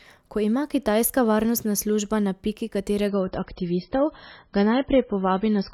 Ko ima kitajska varnostna služba na piki katerega od aktivistov, ga najprej povabi na